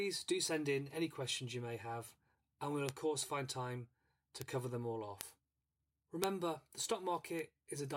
please do send in any questions you may have, and we'll of course find time to cover them all off. Remember, the stock market is a